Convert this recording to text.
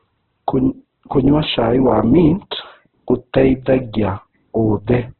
Kũnyua cai wa mĩnt gũteĩthagĩa ũthĩĩ